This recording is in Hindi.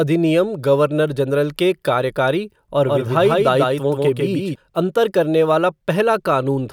अधिनियम गवर्नर जनरल के कार्यकारी और विधायी दायित्वों के बीच अंतर करने वाला पहला कानून